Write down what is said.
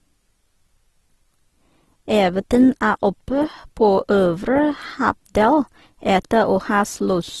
Everton er oppe på øvre halvdel, etter å ha slått